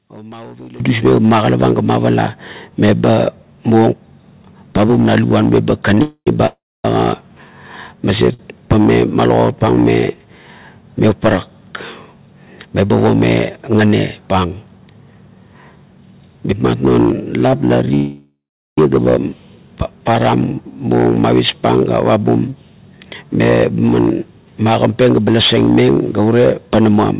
ba mavoving la dusmeng ba magalavang ga mavala meba muvang pabum na luguan meba kakanim ba maset meba malugaut pang me parak, meba puoieng me ngane pang. Mitmat non lap la tu ga ba param muvang mavispang ga pabung me man magamteng ga ba laseng meng ga urie panamuam